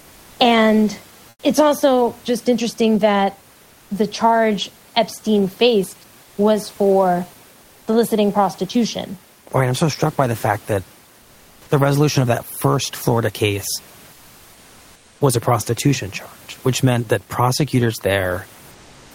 And it's also just interesting that the charge Epstein faced was for soliciting prostitution. All right. I'm so struck by the fact that the resolution of that first Florida case was a prostitution charge, which meant that prosecutors there